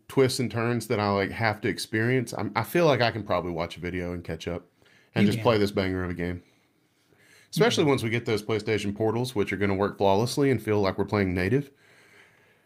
twists and turns that I like have to experience. I'm, i feel like I can probably watch a video and catch up and you just can. play this banger of a game. Especially yeah. once we get those PlayStation portals, which are going to work flawlessly and feel like we're playing native.